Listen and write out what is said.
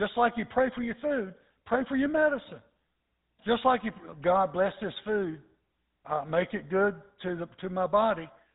Just like you pray for your food, pray for your medicine. Just like you, God bless this food, uh, make it good to, the, to my body.